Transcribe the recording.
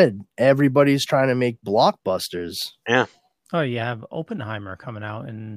said, everybody's trying to make blockbusters. Yeah. Oh, you have Oppenheimer coming out in